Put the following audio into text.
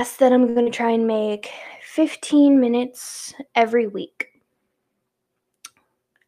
that I'm going to try and make 15 minutes every week.